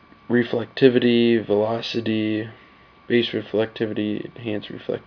reflectivity velocity base reflectivity enhanced